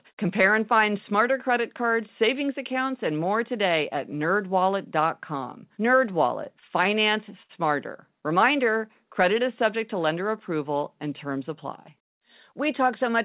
Compare and find smarter credit cards, savings accounts, and more today at nerdwallet.com. Nerdwallet, finance smarter. Reminder credit is subject to lender approval and terms apply. We talk so much